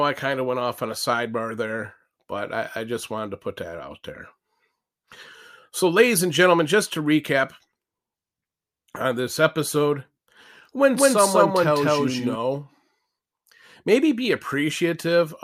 I kind of went off on a sidebar there, but I, I just wanted to put that out there. So, ladies and gentlemen, just to recap on this episode, when someone tells you no, maybe be appreciative